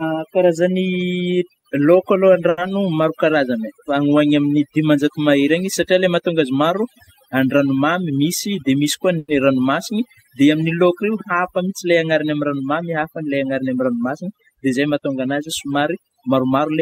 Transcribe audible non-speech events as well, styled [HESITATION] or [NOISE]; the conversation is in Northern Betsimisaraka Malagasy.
[HESITATION] Karazany lôko aloha an-dragno maro karazagny eh, fa any ho any amin'ny diman-jato mahery any satria ilay mahatonga azy maro andragnomamy misy dia misy koa ny ranomasiny ,dia amin'ilay lôko reo hafa mihintsy ilay agnarany amin'ny rano mamy hafa ilay agnarany amin'ny ranomasiny de zay mahatonga an'azy somary maromaro ilay